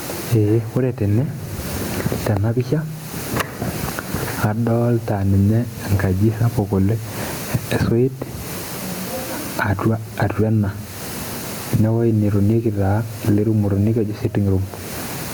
Eeh ore tene tena pisha adolta ninye enkaji sapuk oleng esoit atua atua ena enewoi netonieki taa ele rumu otonieki oji sitting room